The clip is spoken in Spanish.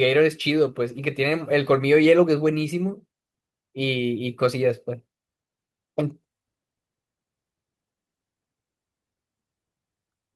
es chido, pues. Y que tiene el colmillo hielo, que es buenísimo. Y, y cosillas, pues. En-